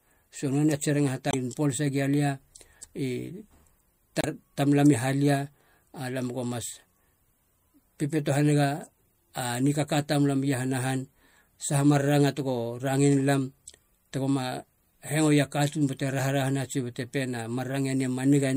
So nonei a tsi raranga hatagala ngilin polase gia lia i tar tamlam i halia, alam go mas pepeto haniga a ni kaka tamlam iahana han, saha mar ranga tego rangein lam tego ma hengo ia katuun bate raharahana tsi bate peiena mar range ni ma niga